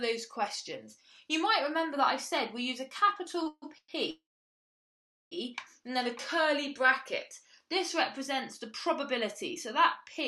those questions. You might remember that I said we use a capital P and then a curly bracket. This represents the probability. So that